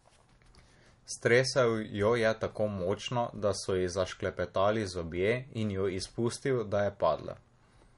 Stresel jo je tako močno, da so ji zašklepetali zobje, in jo izpustil, da je padla.